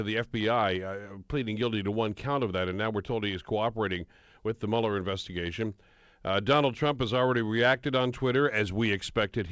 the FBI, uh, pleading guilty to one count of that, and now we're told he is cooperating with the Mueller investigation. Uh, Donald Trump has already reacted on Twitter, as we expected